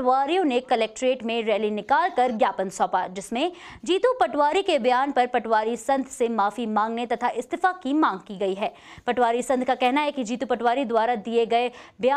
पटवारियों ने कलेक्ट्रेट में रैली निकाल ज्ञापन सौंपा जिसमें जीतू पटवारी के बयान पर पटवारी संत से माफी मांगने तथा इस्तीफा की मांग की गई है पटवारी संघ का कहना है कि जीतू पटवारी द्वारा दिए गए